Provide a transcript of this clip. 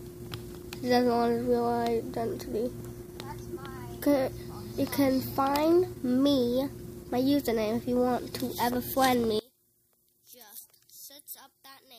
He doesn't want his real identity. You can find me, my username, if you want to ever friend me. Just search up that